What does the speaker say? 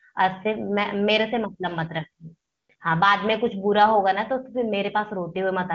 आज से मैं मेरे से मतलब मत रखी हाँ बाद में कुछ बुरा होगा ना तो फिर मेरे पास रोते हुए मत